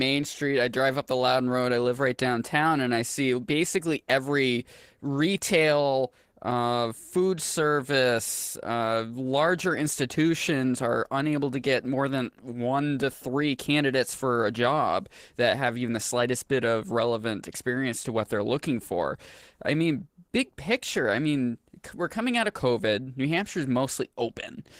Main Street, I drive up the Loudon Road, I live right downtown, and I see basically every retail, uh, food service, uh, larger institutions are unable to get more than one to three candidates for a job that have even the slightest bit of relevant experience to what they're looking for. I mean, big picture, I mean, we're coming out of COVID. New Hampshire's mostly open.